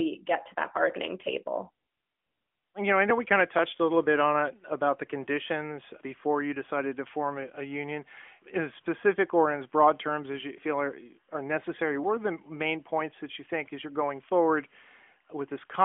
we get to that bargaining table. You know, I know we kind of touched a little bit on it about the conditions before you decided to form a union. As specific or in as broad terms as you feel are, are necessary, what are the main points that you think as you're going forward with this